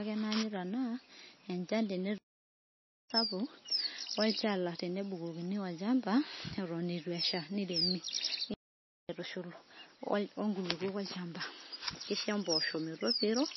nanyita naa enchan tenetum sapuk olchala, tenebukokini olchamba eton etu esha, niremi aitushul onkulukuok olchamba, kisho mbosho metopiro